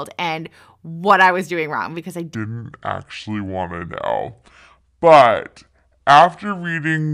and what I was doing wrong because I didn't actually want to know. But after reading